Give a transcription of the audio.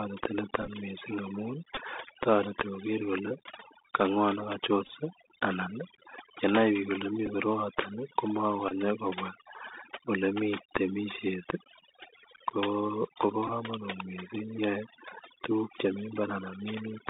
missing amuun taretii Kroger kole ma ngo nekachorse anan yenai biik kole mii koroaataan ii ko makokanyei kobwaa ole miten temisiet ko bo kamanut eng tuguuk che mii mbar anan minutik